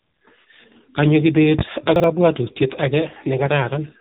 kanyo kibet ak kabuatutiet age' ne karan